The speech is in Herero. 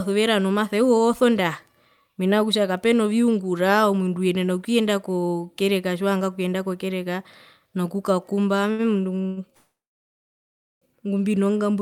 ndimbasuvera nomasa osondaha mena kutja kapena viungura uyenena omundu uyenena okuyenda ko kereka nokukakumba owami omundu ngu ngumbino ngamburiro